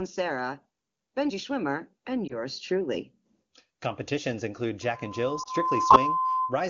and Sarah, Benji Schwimmer, and yours truly. Competitions include Jack and Jill, Strictly Swing, Rising